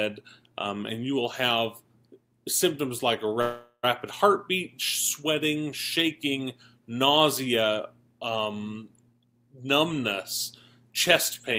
um, and you will have symptoms like a rapid heartbeat, sweating, shaking, nausea, um, numbness, chest